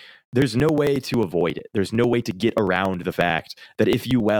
there's no way to avoid it. There's no way to get around the fact that if you